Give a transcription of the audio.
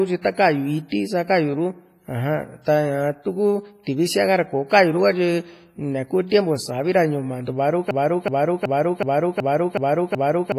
ta ka´, yu iti sa kayu ru aja ta ña tú ku tiv´sia ka´ra ikayuru ka tyi ñaku tiempu savi ra yu´mantua ru